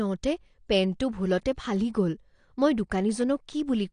লওঁতে পেন্টটো ভুলতে ফালি গ'ল। মই দোকানীজনক কি বুলি